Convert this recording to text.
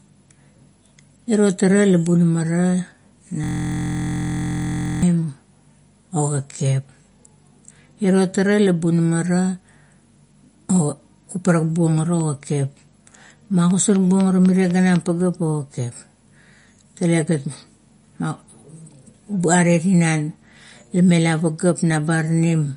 Iro tara la bunamara na taim o kekep. Iro tara la bunamara o parak buong are or kekep, magasar buong are mier ganam pageap o kekep. Tale gat a bun are tinan la me la pageap na baranim